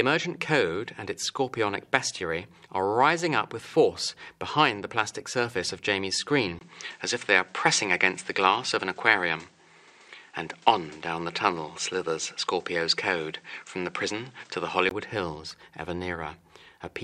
emergent code and its scorpionic bestiary are rising up with force behind the plastic surface of Jaymi's screen, as if they are pressing against the glass of an aquarium. And on down the tunnel slithers Scorpio's code, from the prison to the Hollywood Hills, ever nearer, a piece